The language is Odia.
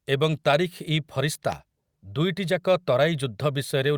ଏବଂ ତାରିଖ୍ ଇ ଫରିଶ୍ତା ଦୁଇଟିଯାକ ତରାଇ ଯୁଦ୍ଧ ବିଷୟରେ